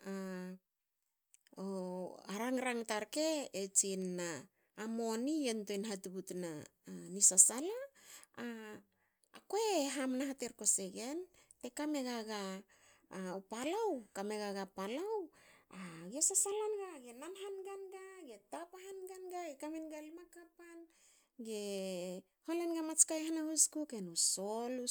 a harang rangta rke e jinna,"a moni e yantuen hatubtu sna ni sasala?"Akue hamna haterko segen. Te ka megaga a palau. age- ka megaga a palau ge sasala naga. ne nan haniga ne tapa haniga nga. ge ka menga lma kapan. ge hol enga manka i hana hoskuk u sol. u